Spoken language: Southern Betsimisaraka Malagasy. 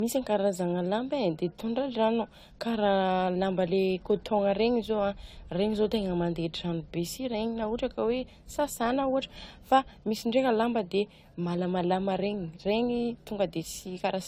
Misy ankarazagna rano e dia tondradrano kara lamba le kôtogna regny zô a. Regny zô dia tegna mandetrano be si regny raha ohatra ka hoe sasana ohatra. Fa misy ndreka lamba dia malamalama regny, regny tonga dia kara tsy